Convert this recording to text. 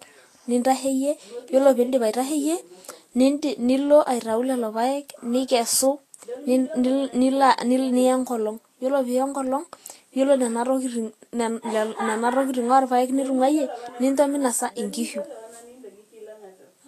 nintaheyie yiolo piindip aitaheyie nilo aitau lelo paek nikesu nilo niya enkolong yilo piiya enkolong yiolo nena tokitin orpaek nitung'uayie nincho minosa inkihu.